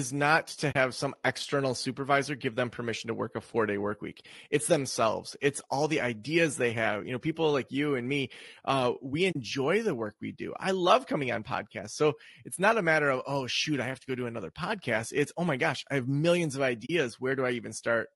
not to have some external supervisor give them permission to work a four day work week. It's themselves, it's all the ideas they have. You know, people like you and me, uh, we enjoy the work we do. I love coming on podcasts. So it's not a matter of, oh, shoot, I have to go do another podcast. It's, oh my gosh, I have millions of ideas. Where do I even start?